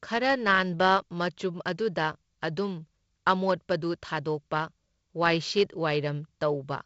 ꯈꯔ ꯅꯥꯟꯕ ꯃꯆꯨꯝ ꯑꯗꯨꯗ ꯑꯗꯨꯝ ꯑꯃꯣꯠꯄꯗꯨ ꯊꯥꯗꯣꯛꯄ, ꯋꯥꯏꯁꯤꯠ ꯋꯥꯏꯔꯝ ꯇꯧꯕ꯫